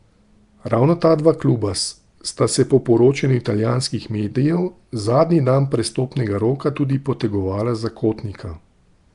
Ravno ta dva kluba sta se po poročanju italijanskih medijev zadnji dan prestopnega roka tudi potegovala za Kotnika.